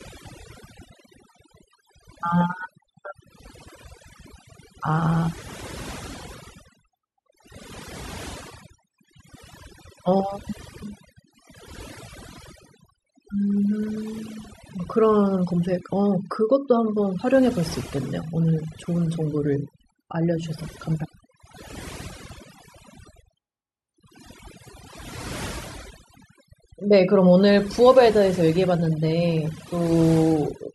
아, 아, 어, 음, 어, 그런 검색, 어, 그것도 한번 활용해 볼 수 있겠네요. 오늘 좋은 정보를 알려주셔서 감사합니다. 네, 그럼 오늘 부업에 대해서 얘기해봤는데, 또,